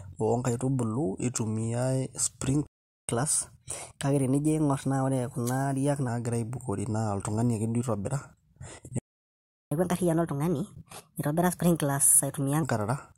oonkaitubulu itumiyae sprinklers kake tenijo aing'orr naa ore kuna ariak naagira aibukori naa oltung'ani ake duo oitobira neeku enkarriyiano oltung'ani itobira sprinklers aitumia inkarara